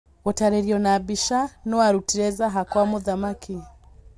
Gũtarĩrio na mbica, nũũ warutire Zaha kwa mũthamaki?